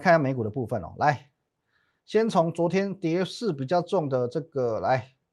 看一下美股的部分哦。来，先从昨天跌势比较重的这个来，